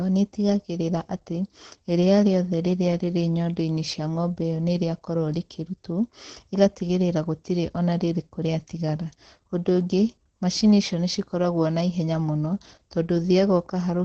nĩ itgagĩrĩra atĩ, iriia rĩothe rĩrĩa rĩrĩ nyondo-inĩ cia ng'ombe ĩyo nĩ rĩakorwo rĩkĩrutwo, ĩgatigĩrĩra gũtirĩ ona rĩrĩkũ rĩatigara. Ũndũ ũngĩ, macini icio nĩ cikoragwo na ihenya mũno, tondũ ũthiaga ũkaharũkia